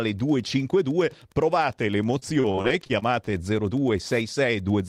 252, provate l'emozione, chiamate 02